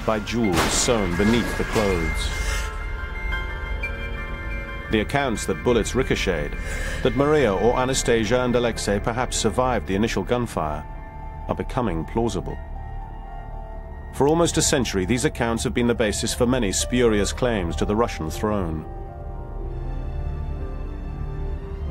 by jewels sewn beneath the clothes the accounts that bullets ricocheted, that Maria or Anastasia and Alexei perhaps survived the initial gunfire, are becoming plausible. For almost a century, these accounts have been the basis for many spurious claims to the Russian throne.